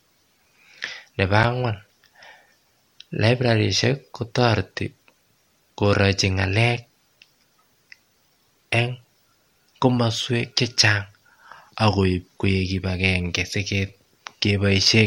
nepo angwan kotoreti korochi ngalek en kamoswek chechang akoib koik kibakengen sikepoishen